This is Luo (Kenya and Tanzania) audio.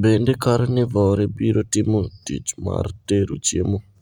Bende Karnivore biro timo tich mar tero chiemo?